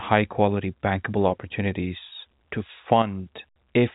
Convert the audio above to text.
high quality bankable opportunities to fund if